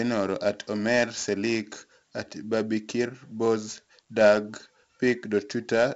gwenonre @omerrcelik @bybekirbozdag